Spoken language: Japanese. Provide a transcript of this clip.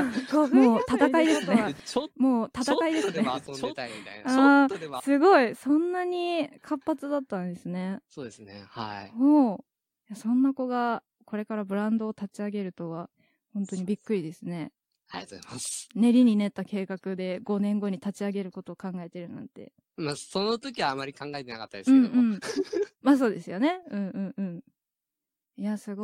分休みで外は、もう戦いですね。ちょ、ちょっとでも遊んでたいみたいな。ああ、すごい。そんなに活発だったんですね。そうですね。はい。もう、そんな子が、これからブランドを立ち上げるとは、本当にびっくりですね。ありがとうございます。練りに練った計画で5年後に立ち上げることを考えてるなんて。まあ、その時はあまり考えてなかったですけど。うんうん、まあそうですよね。うんうんうん。いや、す